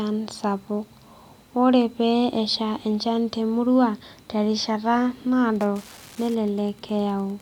sapuk ore pee esha enchan temurua terishata naado nelelek eyau